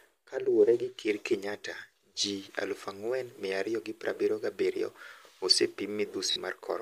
Kaluore gi ker Kenyatta, ji 4277 osepim midhusi mar